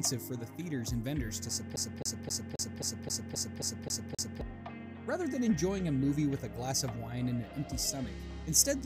for the theaters and vendors to supply rather than enjoying a movie with a glass of wine and an empty stomach. Instead, the